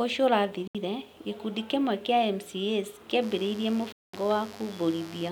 ũcio ũrathirire, gĩkundi kĩmwe kĩa MCAs kĩambĩrĩirie mũbango wa kũmbũrithia,